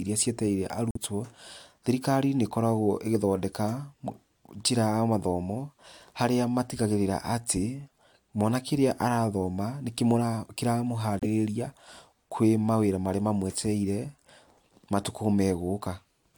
irĩa cietereire arutwo thirikari nĩ ĩgĩkoragwo ĩgĩthondeka njĩra ya mathomo harĩa matigagĩrĩra atĩ mwana kĩrĩa arathoma nĩ kĩramũharĩrĩria kũrĩ mawĩra marĩa mamwetereire matukũ megũka .